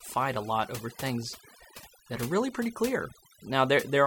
fight a lot over things that are really pretty clear. Now there there